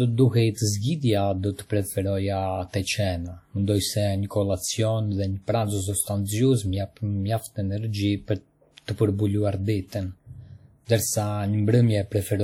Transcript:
do të duhej të zgjidhja, do të preferoja të cena. Mendoj se një colazion dhe një pranzo sostanzius më japin mjaft energji për të përballuar ditën, ndërsa në mbrëmje preferoj